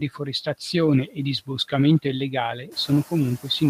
deforestazione e disboscamento illegale sono comunque